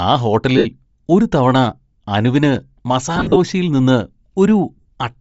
ആ ഹോട്ടലില്‍ ഒരു തവണ അനുവിന് മസാലദോശയില്‍ നിന്ന് ഒരു